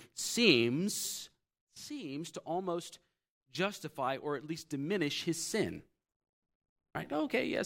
seems seems to almost justify or at least diminish his sin. Right? Okay, yeah,